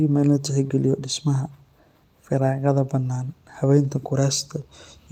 muhiim ah in la tixgeliyo dhismaha, firaaqada bannaan, habeynta kuraasta,